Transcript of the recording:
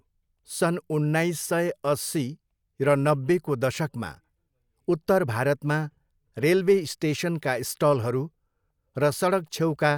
सन् उन्नाइस सय अस्सी र नब्बेको दशकमा उत्तर भारतमा रेलवे स्टेसनका स्टलहरू र सडक छेउका